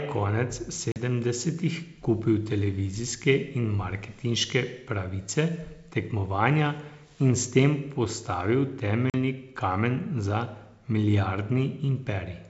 konec sedemdesetih kupil televizijske in marketinške pravice tekmovanja in s tem postavil temeljni kamen za milijardni imperij.